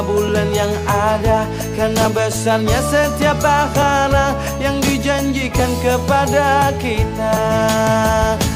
bulan yang ada Karena besarnya setiap bahana yang kepada kita